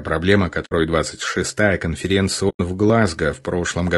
проблема, которую 26-я конференция ООН в Глазго в прошлом